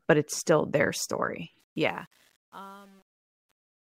but it's still their story. Yeah. Um, I